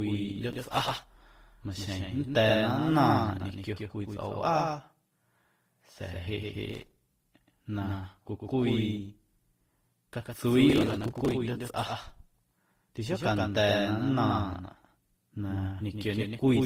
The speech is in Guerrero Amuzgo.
cwii ꞌndyootsꞌa maxjeⁿ nnda̱a̱ na nnaaⁿnaꞌ ñequio cwii tsꞌo̱waa sa̱a̱ jeꞌ jeꞌ na cwii cwii catsuii oo na cwii cwii ꞌndyootsꞌa tixocanda̱a̱ na nnaaⁿnaꞌ na ñequio ñecwii